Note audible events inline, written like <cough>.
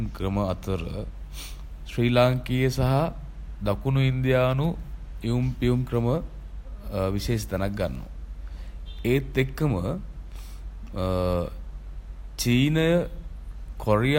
ක්‍රම අතර <hesitation> ශ්‍රී ලාංකීය සහ <hesitation> දකුණු ඉන්දියානු <hesitation> ඉවුම් පිහුම් ක්‍රම <hesitation> විශේෂ තැනක් ගන්නවා. ඒත් එක්කම <hesitation> චීනය <hesitation> කොරියාව